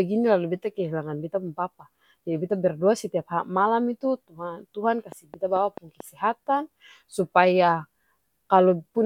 bagini lalu beta kehilangan beta pung papa, jadi beta berdoa setiap malam itu tuhan kasi beta bapa pung kesehatan, supaya kalupun